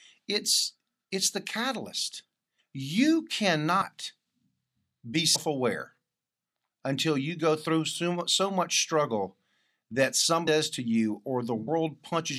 It's it's the catalyst. You cannot be self aware until you go through so, so much struggle that somebody says to you or the world punches